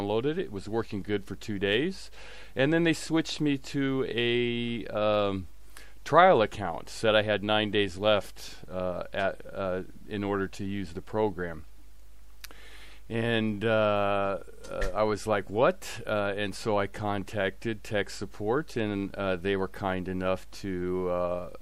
downloaded it. It was working good for two days. And then they switched me to a um, trial account, said I had nine days left uh, at, in order to use the program. And I was like, what? and so I contacted tech support, and they were kind enough to